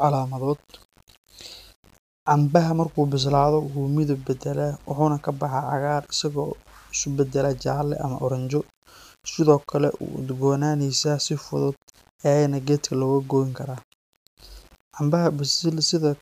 calaamadood. Cambaha marka uu bislaado wuu midab beddelaa, wuxuuna ka baxaa cagaar isagoo isu beddelaya jaalle ama oranjo, sidoo kale wuu udgoonaysaa si fudud ayaana geedka looga goyn karaa. Cambaha bisil sidoo